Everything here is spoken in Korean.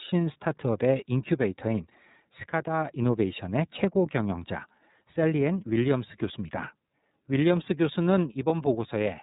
스타트업의 인큐베이터인 스카다 이노베이션의 최고 경영자 셀리엔 윌리엄스 교수입니다. 윌리엄스 교수는 이번 보고서에